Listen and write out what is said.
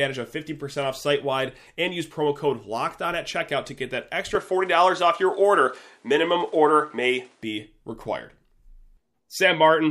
of 50% off site wide, and use promo code LOCKDOWN at checkout to get that extra $40 off your order. Minimum order may be required. Sam Martin,